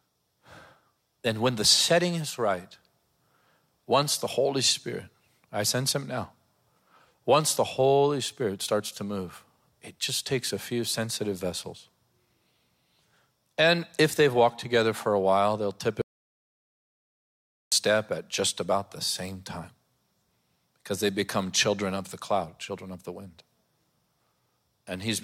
And when the setting is right, once the Holy Spirit, I sense Him now, once the Holy Spirit starts to move, it just takes a few sensitive vessels. And if they've walked together for a while, they'll typically step at just about the same time because they become children of the cloud, children of the wind. And He's